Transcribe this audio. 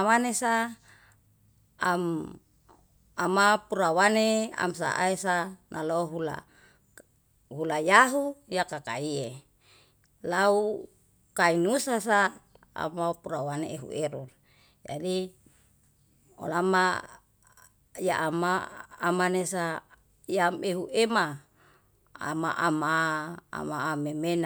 yamanesa ampurawane, amsaae sa nalohu la ulayahu yakakaie. Lau kainusasa amapurawani ehueru, jadi olama a yaama amanesa yam ehueama ama- ama ama amemena